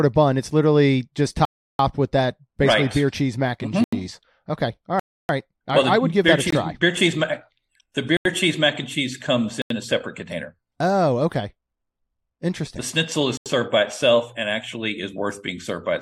of bun. It's literally just topped with that basically right. beer cheese mac and mm-hmm. cheese. Okay, all right. Well, I, I, would give that a cheese, try. Beer cheese mac, the beer cheese mac and cheese comes in a separate container. Oh, okay. Interesting. The schnitzel is served by itself and actually is worth being served by